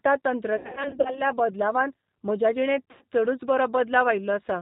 आतां तंत्रग्यानान जाल्ल्या बदलावान म्हज्या जिणेंत चडूच बरो बदलाव आयिल्लो आसा.